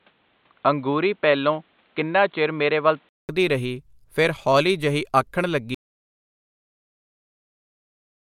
ਅੰਗੂਰੀ ਪਹਿਲੋਂ ਕਿੰਨਾ ਚਿਰ ਮੇਰੇ ਵੱਲ ਤੱਕਦੀ ਰਹੀ, ਫੇਰ ਹੌਲੀ ਜਹੀ ਆਖਣ ਲਗੀ,